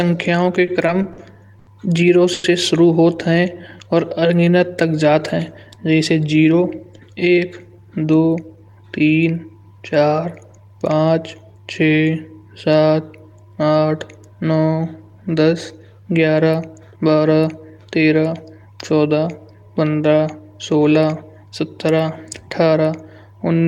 संख्याओं के क्रम शून्य से शुरू होता है और अनगिनत तक जात है। जैसे एक, दो, तीन, चार, पांच, छह, सात, आठ, नौ, दस, ग्यारह, बारह, तेरह, चौदह, पंद्रह, सोलह, सत्रह, अठारह,